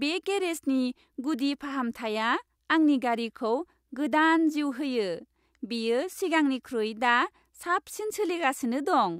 बे गेरेजनि गुदि फाहामथाइआ आंनि गारिखौ गोदान जिउ होयो, बेयो सिगांनिख्रुइ दा साबसिन सोलिगासिनो दं।